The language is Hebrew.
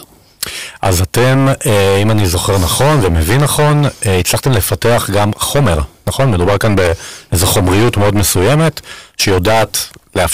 אז אתם, אה, אם אני זוכר נכון ומבין נכון, אה, הצלחתם לפתח גם חומר, נכון? מדובר כאן באיזו חומריות מאוד מסוימת, שיודעת